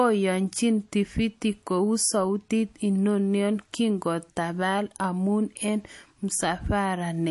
koyachin tifiti kou sautit inano kokokitapal amun en msafsra